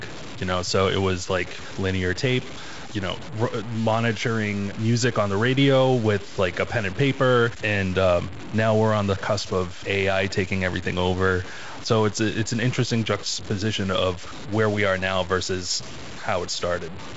you know, so it was like linear tape, you know, r- monitoring music on the radio with like a pen and paper. And um, now we're on the cusp of AI taking everything over. So it's a, it's an interesting juxtaposition of where we are now versus how it started.